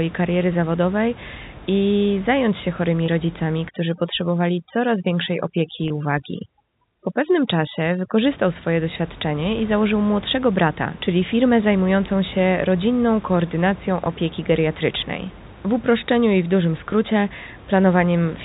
kariery zawodowej i zająć się chorymi rodzicami, którzy potrzebowali coraz większej opieki i uwagi. Po pewnym czasie wykorzystał swoje doświadczenie i założył młodszego brata, czyli firmę zajmującą się rodzinną koordynacją opieki geriatrycznej. W uproszczeniu i w dużym skrócie planowaniem